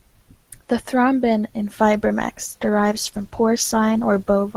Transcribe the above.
The thrombin in Fibrimex derives from porcine or bovine